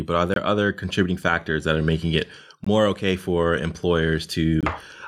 But are there other contributing factors that are making it more okay for employers to